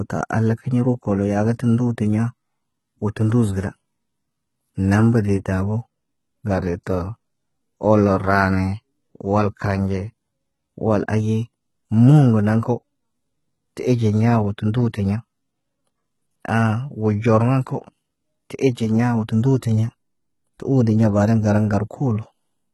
tə al lakiɲ. Kiɲ rok kolo yaagətə nduutiɲa. Woo tu nduz gəda, naŋg be de taaboo. Lareto, oolo raane wal kanɟe, wal ayii nuu munan kow te eɟiɲaa wo tu nduutuɲa. Aa woo ɟorŋoŋg ko. Te eecin ɲa wo tu nduu ti ɲa. Tu uudiɲa bayden ŋgalaŋg ŋgal kuulu.